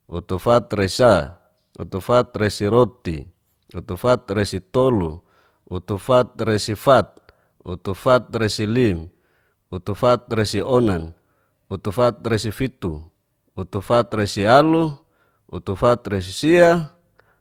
utufatresisa, utufatresiroti, utufatresitolu,. utufatresifat, utufatresilim, utufatresionan, utufatresifitu, utufatresialu, utufatresisia,